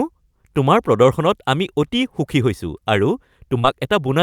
আপোনাৰ প্ৰদৰ্শনত আমি অতি সুখী হৈছো আৰু আপোনাক এটা বোনাছ